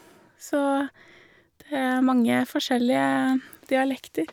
Så det er mange forskjellige dialekter.